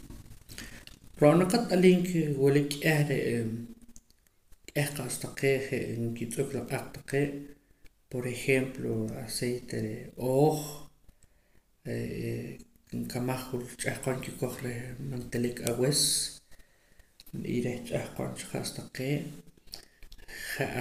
Ro'na qat'aliim ke wula k'eh re'e k'eh qa's taqee' je'e nkitz'uk la q'aq taqee' por ejemplo aceite reh ooj re'ee nkamaj wula ch'ahqon nkikoj reh man tilik awis y reh ch'ahqon cha qa'sa taqee' ja'ar